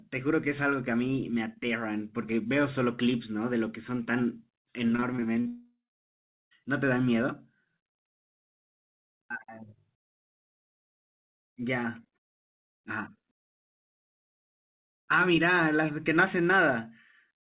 Te juro que es algo que a mí me aterran, porque veo solo clips, ¿no? De lo que son tan enormemente ¿No te dan miedo? Ya. Ajá. Ah, mira, las que no hacen nada.